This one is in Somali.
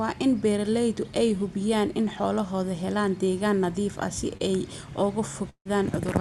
Waa in beeralaydu ay hubiyaan in xoolahoodu helaan deegaan nadiif ah si ay uga fogaadaan cudurada.